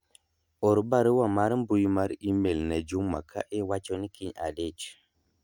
or barua mar mbui mar email ne Juma ka iwacho ni kiny adich